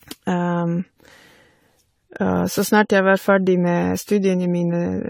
Og så snart jeg var ferdig med studiene mine,